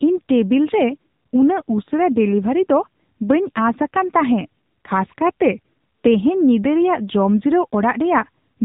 ᱤᱧ ᱴᱮᱵᱤᱞ ᱨᱮ ᱩᱱᱟᱹᱜ ᱩᱥᱟᱹᱨᱟ ᱰᱮᱞᱤᱵᱷᱟᱨᱤ ᱫᱚ ᱵᱟᱹᱧ ᱟᱸᱥ ᱟᱠᱟᱱ ᱛᱟᱦᱮᱸ ᱠᱷᱟᱥ ᱠᱟᱨᱛᱮ ᱛᱤᱦᱮᱧ ᱧᱤᱫᱟᱹ ᱨᱮᱭᱟᱜ ᱡᱚᱢᱡᱤᱨᱟᱹᱣ ᱚᱲᱟᱜ ᱨᱮᱭᱟᱜ